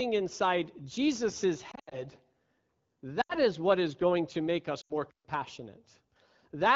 inside Jesus' head, that is what is going to make us more compassionate. That